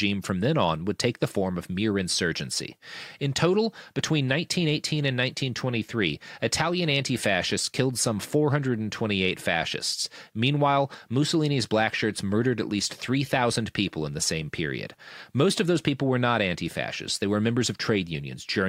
regime from then on would take the form of mere insurgency. In total, between 1918 and 1923, Italian anti fascists killed some 428 fascists. Meanwhile, Mussolini's black shirts murdered at least 3,000 people in the same period. Most of those people were not anti fascists, they were members of trade unions,